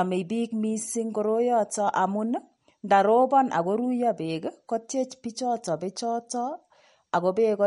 konomei piik mising koroyoto amun ndarobon akoruiyo beek kotyech pichoto bechoto ako beko